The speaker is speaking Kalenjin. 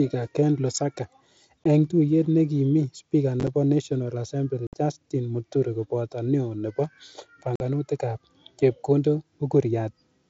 Speaker Ken Lusaka ing tuiyet ne ki mi speaker nebo national assembly Justin Muturi koboto neo nepo panganutik ap chepkondok Ukur Yattani.